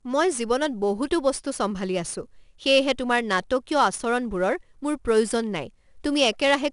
মই জীৱনত বহুতো বস্তু চম্ভালি আছোঁ সেয়েহে তোমাৰ নাটকীয় আচৰণবোৰৰ মোৰ প্ৰয়োজন নাই। তুমি একেৰাহে